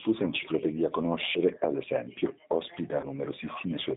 diffusa enciclopedia "Conoscere", ad esempio, ospita numerosissime sue